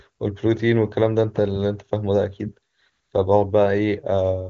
والبروتين والكلام ده انت اللي انت فاهمه ده اكيد فبقعد بقى ايه آه،